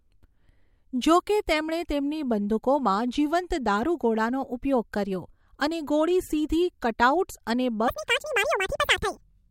જો કે, તેમણે તેમની બંદૂકોમાં જીવંત દારૂગોળાનો ઉપયોગ કર્યો અને ગોળી સીધી કટઆઉટ્સ અને બસની કાચની બારીઓમાંથી પસાર થઈ.